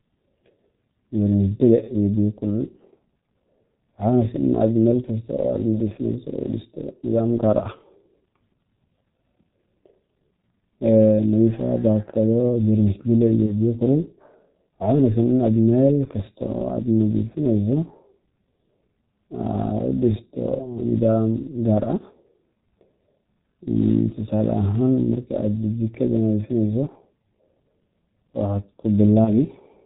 jeermis dile, iyo biyo kulul. Waxaa wanaagsan in aad meel kasta oo aad nadiifinayso u dhisto nidaam gaar ah tusaale ahaan, marka aad jikada nadiifinayso, waxaad ku bilaabi.